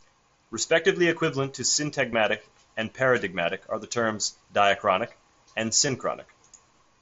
Respectively equivalent to syntagmatic and paradigmatic are the terms "diachronic" and "synchronic".